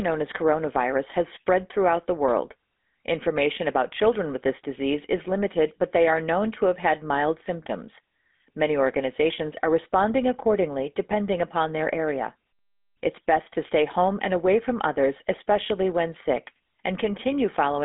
known as coronavirus, has spread throughout the world. Information about children with this disease is limited, but they are known to have had mild symptoms. Many organizations are responding accordingly depending upon their area. It's best to stay home and away from others, especially when sick, and continue following